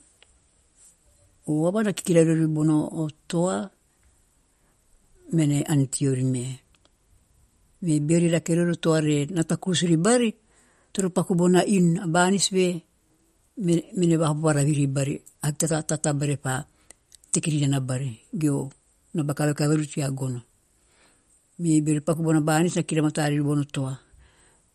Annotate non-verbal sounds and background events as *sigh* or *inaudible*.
O aba na kikira rori bono o toa mene aan teori me. Me beori raake rori beo toa be nata kurus ri baari, toro paaku bona inu a banis vee. Mene mene vahopo vavavihi ri baari. Ahiki ta *hesitation* taba ree teki ri nana baari. Ge o naaba kavekaveru ea gono. Me beori paaku bona banis, na kikira vamataa rori bono toa.